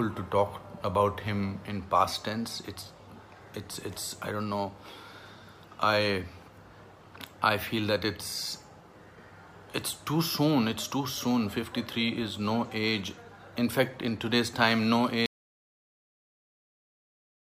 to talk about him in past tense. It's, it's, it's. I don't know. I, I feel that it's, it's too soon. It's too soon. Fifty-three is no age. In fact, in today's time, no age